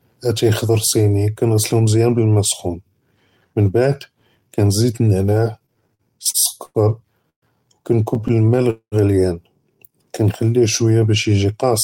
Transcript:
אֲתַאי חַדְר צִ'ינִי כַּאנְגְסְלוּ מְזְיַאן בְּאַלְמַא אֶסְסַּחְוּן, מֵבְעַד כַּאנְזִיד אֶלְנְעְנַע אֶלְסֻּכּוּר וְכַאנְקְבּּ אֶלְמַא אֶלְעַלְיַאן, כַּאנְחַלִּיֵה שְווַיַّا בַּש יִגִ'י קַאסֶח